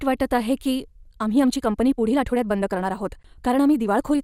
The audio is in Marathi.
वाटत आहे की आम्ही आमची कंपनी पुढील आठवड्यात बंद करणार आहोत, कारण आम्ही दिवाळखोरीत